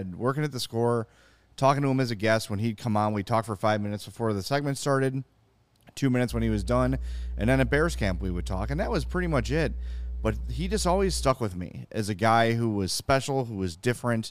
working at the score, talking to him as a guest when he'd come on. We talked for five minutes before the segment started two minutes when he was done. And then at Bears camp, we would talk, and that was pretty much it. But he just always stuck with me as a guy who was special, who was different,